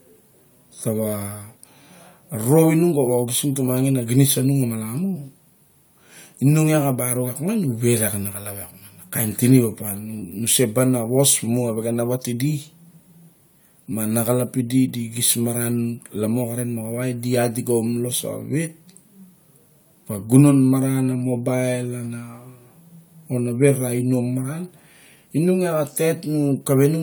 Ta wa rop inung ka wa oxising ta maxin a xinis tanung o malamu. Na iat a barok miang nu veriak a naxalap niang. A kain tinim opa nyse ban a was my a vexenawat tidi. Manaxalap pidi di kis maran lamo xaren muxaa aidi ia di ga om lales sa wa vet, a gunon maran, mobile a na vet a na inom maran. Inung iak a tet kawei nung